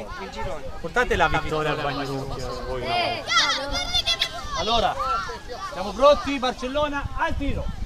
volta. Portate la vittoria al bagno ronchio voi una eh, volta. Allora, siamo pronti, Barcellona, al tiro!